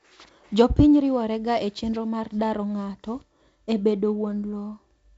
Jopiny riworega echenro mag daro ng'ato ebedo wuon lowo.